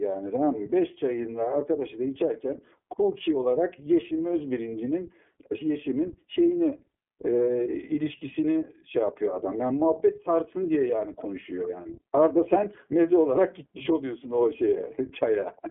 yani tamam mı? 5 çayında arkadaşı da içerken Kuki olarak Yeşim Özbirinci'nin Yeşim'in şeyini e, ilişkisini şey yapıyor adam. Yani muhabbet sarsın diye yani konuşuyor yani. Arda sen meze olarak gitmiş oluyorsun o şeye çaya.